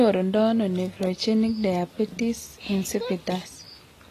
Kinyorundoono nephrogenic diabetes insipidus